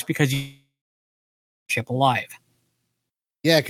because ship alive. Yeah,